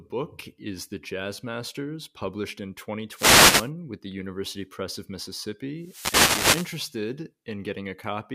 book is The Jazz Masters, published in 2021 with the University Press of Mississippi. And if you're interested in getting a copy